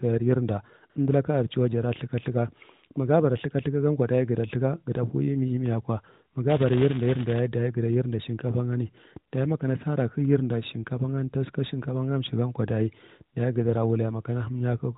jar yirda, umdulaka are chuwa jar thurka, thurka, ma ga bara thūrka gan ko daye gata pug ime ime ako kowa ma ga bara yird yaye dage gata yirda shinkabon bani daye ma sa ka gu yrda shinkabon thag ka shinkabon chiygan ko daye ga ta lawula daye ma hinya ko